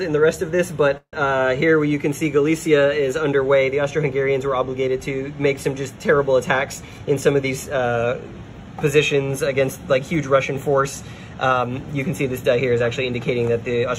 in the rest of this, but uh, here where you can see Galicia is underway. The Austro-Hungarians were obligated to make some just terrible attacks in some of these uh, positions against like huge Russian force. Um, you can see this die here is actually indicating that the